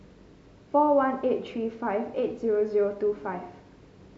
four one eight three five eight zero zero two five